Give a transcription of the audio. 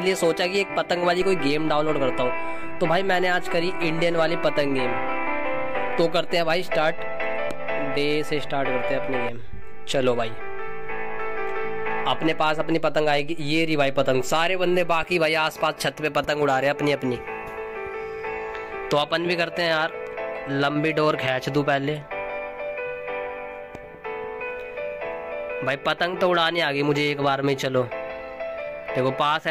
सोचा कि एक पतंग वाली कोई गेम डाउनलोड करता हूँ तो भाई मैंने आज करी इंडियन वाली पतंग गेम तो करते हैं भाई स्टार्ट डे से स्टार्ट करते हैं अपनी गेम चलो भाई अपने पास अपनी पतंग आएगी ये रही भाई पतंग सारे बंदे बाकी भाई पास छत पे पतंग उड़ा रहे हैं अपनी अपनी तो अपन भी करते हैं यार लंबी डोर खींच दूँ पहले भाई पतंग तो उड़ाने आ गई मुझे एक बार में चलो देखो पास